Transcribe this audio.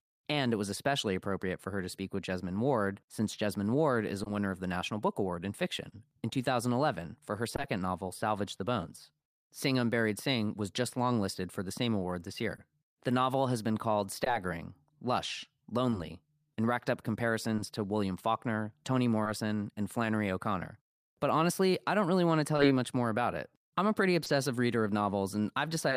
And it was especially appropriate for her to speak with Jesmyn Ward, since Jesmyn Ward is a winner of the National Book Award in fiction in 2011 for her second novel, Salvage the Bones. Sing Unburied Sing was just longlisted for the same award this year. The novel has been called staggering, lush, lonely, and racked up comparisons to William Faulkner, Toni Morrison, and Flannery O'Connor. But honestly, I don't really want to tell you much more about it. I'm a pretty obsessive reader of novels, and I've decided